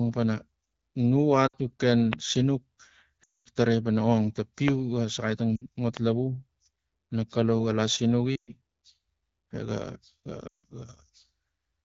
pana nuva nuken sinuk tarai pana ong tang piu ga saxai tang ot lavu na kalau ga lasinugi ega- ga- ga-